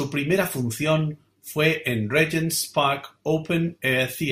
primera función fue en Regent's Park Open Air